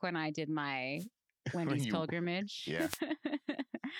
when I did my Wendy's you, pilgrimage. Yeah.